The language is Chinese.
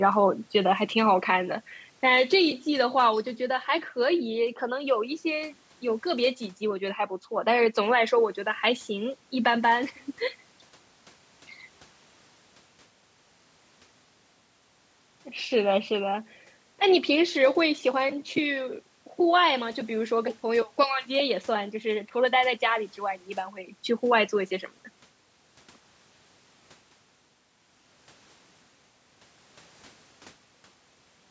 然后觉得还挺好看的。但是这一季的话，我就觉得还可以，可能有一些有个别几集我觉得还不错，但是总的来说我觉得还行，一般般。是的，是的。那你平时会喜欢去户外吗？就比如说跟朋友逛逛街也算，就是除了待在家里之外，你一般会去户外做一些什么